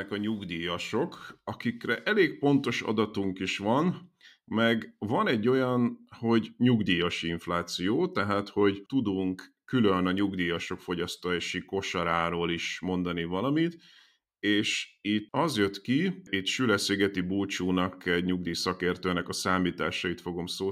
a nyugdíjasok, akikre elég pontos adatunk is van, meg van egy olyan, hogy nyugdíjas infláció, tehát hogy tudunk külön a nyugdíjasok fogyasztási kosaráról is mondani valamit, és itt az jött ki, itt Süleszigeti búcsúnak, egy nyugdíj szakértőnek a számításait fogom szó